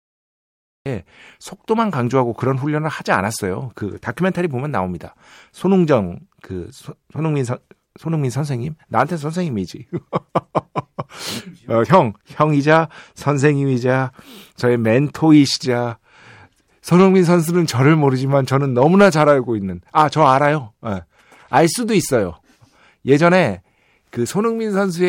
속도만 강조하고 그런 훈련을 하지 않았어요. 그 다큐멘터리 보면 나옵니다. 손흥정 그 소, 손흥민 선 손흥민 선생님 나한테 선생님이지. 어, 형 형이자 선생님이자 저의 멘토이시자 손흥민 선수는 저를 모르지만 저는 너무나 잘 알고 있는 아 저 알아요. 네. 알 수도 있어요. 예전에 그 손흥민 선수의